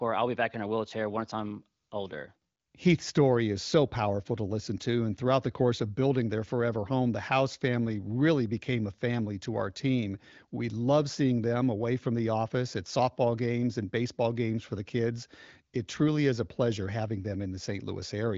I'll be back in a wheelchair once I'm older. Heath's story is so powerful to listen to, and throughout the course of building their forever home, the House family really became a family to our team. We love seeing them away from the office at softball games and baseball games for the kids. It truly is a pleasure having them in the St. Louis area.